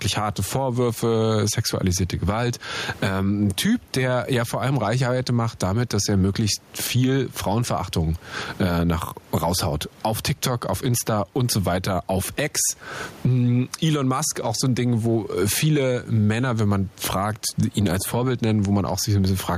wirklich harte Vorwürfe, sexualisierte Gewalt. Ähm, ein Typ, der ja vor allem Reichweite macht damit, dass er möglichst viel Frauenverachtung äh, nach raushaut. Auf TikTok, auf Insta und so weiter, auf X. Hm, Elon Musk, auch so ein Ding, wo viele Männer, wenn man fragt, ihn als Vorbild nennen, wo man auch sich ein bisschen fragt,